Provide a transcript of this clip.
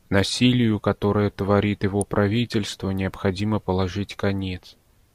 Насилию, которое творит его правительство, необходимо положить конец.